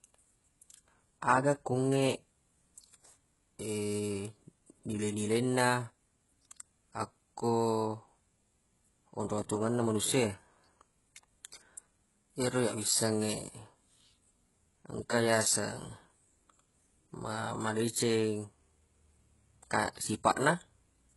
Aga kungnge nilai-nilainna akko onrong atuwongenna manusia e ero iyyaq wissengnge engka yaseng ma- madeceng ka- sipaq na